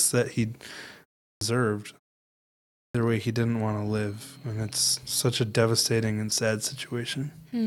that he deserved, either way, he didn't want to live. And it's such a devastating and sad situation. Hmm.